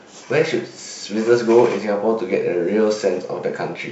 where should visitors go in Singapore to get a real sense of the country